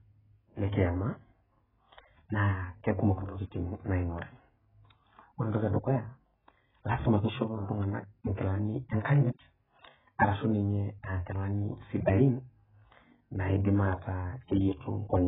lekiama, naa kekumok intokitin naaing'ori, ore entoki edukuya lazima pee ishopo iltung'anak inkilani, enkanyit, arashu ninye aaa nkilani sidain naaidim ataa keyietu nkonyek